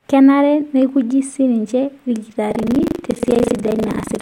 Kenare neiukuji sii ninche ilkitarini tesia sidai naasita.